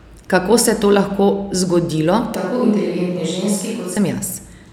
Kako se je to lahko zgodilo tako inteligentni ženski, kot sem jaz?